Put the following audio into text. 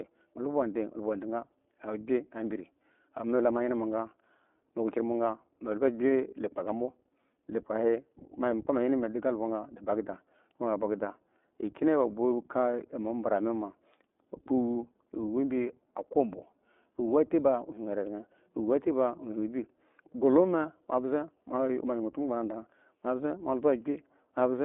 mo mi h amo ka ba awo bmo a wo kubogo kahana mo kyenzba din kpo gadi kpo lekpa agbi a bri ambo a mi lama nyenma mi ta bogo kahana mo kyenzba din kpogadi kpo lekpa agbi a bri ambo a mi la ma nyenma mi ta bogo lekpa ami kpa manfen kya din lub agbi din ga fa agbe lub ga di be kedda di lub agbi a bze di hun abo